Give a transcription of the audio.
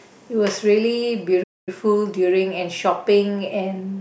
was really beautiful during and shopping and